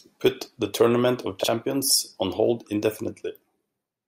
put the Tournament of Champions on hold indefinitely.